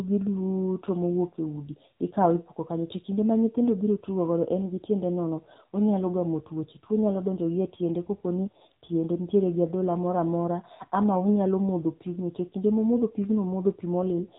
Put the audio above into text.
duto mowuok e udi. Ikawo ipuko kanyo. To kinde ma nyithindo biro godo, en gi tiende nono, onyalo gamo twoche. Two nyalo donjo gi e tiende, ka po ni tiende nitie gi adhola mora mora. Ama onyalo modho pigno. To e kinde momodho pigno, omodho pi molil,